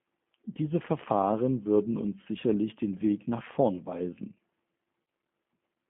Diese Verfahren würden uns sicherlich den Weg nach vorn weisen.